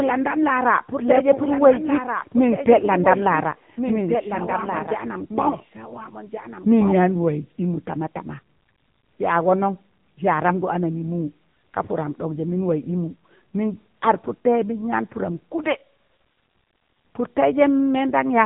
lẹkụk landam laara pụrụ tẹịjẹ pụrụ waịz ịk mịn teḍ ladam laara mịn sawa mọn njanan kọng mịn yaan waịzẹ ịmụ tama tama yagọ nọn? yadam gụ anangịmụ, ka pụdam ɗọk jẹ mịn waị ịmụ, mịn ad pụd tẹịzẹ min yaan pụdam kụdẹ pụd tẹịzẹn mẹndam